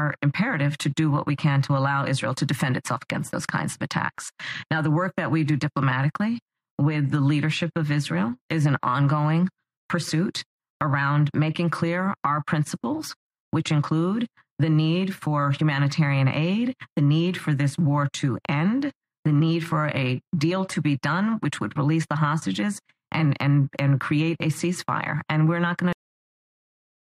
imperative to do what we can to allow Israel to defend itself against those kinds of attacks. Now, the work that we do diplomatically with the leadership of Israel is an ongoing pursuit around making clear our principles, which include the need for humanitarian aid, the need for this war to end, the need for a deal to be done, which would release the hostages and and and create a ceasefire. And we're not going